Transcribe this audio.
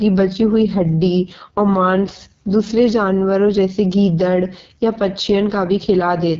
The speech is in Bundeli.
की बची हुयी हड्डी और मांस दुसरे जानवरों जैसे गीदड़ या पक्षियाँ का भी खिला देत